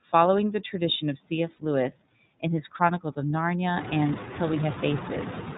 following the tradition of C.S. Lewis in his Chronicles of Narnia and Till We Have Faces